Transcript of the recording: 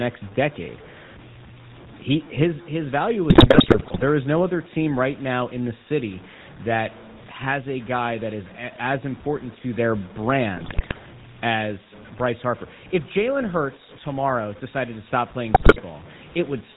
next decade. He his his value is immeasurable. There is no other team right now in the city that has a guy that is a- as important to their brand as Bryce Harper. If Jalen Hurts tomorrow decided to stop playing football, it would